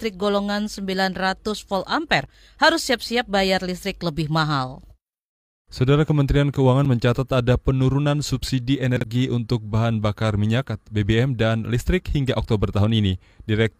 listrik golongan 900 volt ampere harus siap-siap bayar listrik lebih mahal. Saudara Kementerian Keuangan mencatat ada penurunan subsidi energi untuk bahan bakar minyak BBM dan listrik hingga Oktober tahun ini.